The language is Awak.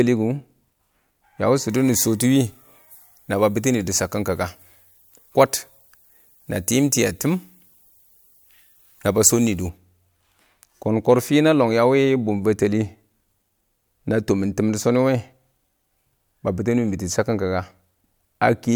kʊ, a wɪ shɪdɔ wɪ, naba bɪttɪ nɪ dʊ shakkɪn kaka, kwaad na tɪm-tɪm a tɪm naba shɔn nɪ dʊ. Kɔn kɔrfɪ na lɔng a wɪ bʊm bɛttɛllɪ na tɔmɪn tɪm dɪ shɔnɪ wɛ ba bɪttɪnɪ bɪtɔ shakkɪn kaka. A kɛ